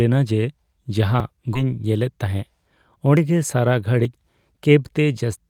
ᱞᱮᱱᱟ ᱡᱮ ᱡᱟᱸᱦᱟ ᱨᱤᱧ ᱧᱮᱞᱮᱫ ᱛᱟᱦᱮᱸ ᱚᱰᱮᱸ ᱜᱮ ᱥᱟᱨᱟ ᱜᱷᱟᱹᱲᱤᱡ ᱠᱮᱹᱵ ᱛᱮ ᱡᱟᱹᱥᱛᱤ